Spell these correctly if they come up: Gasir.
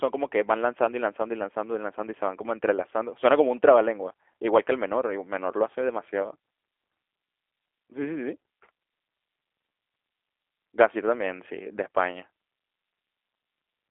son como que van lanzando y lanzando y lanzando y lanzando y se van como entrelazando. Suena como un trabalengua. Igual que el menor, y el menor lo hace demasiado. Sí, sí, sí. Gasir también, sí, de España.